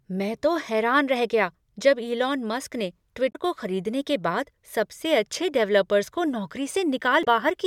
मैं तो हैरान रह गया जब इलॉन मस्क ने ट्विटर को खरीदने के बाद सबसे अच्छे डेवलपर्स को नौकरी से निकाल बाहर